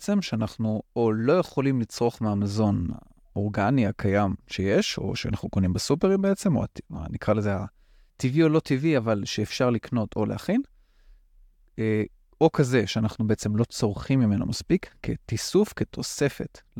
בעצם שאנחנו או לא יכולים לצרוך מהמזון האורגני הקיים שיש, או שאנחנו קונים בסופרים בעצם, או נקרא לזה הטבעי או לא טבעי, אבל שאפשר לקנות או להכין, אה, או כזה שאנחנו בעצם לא צורכים ממנו מספיק, כתיסוף, כתוספת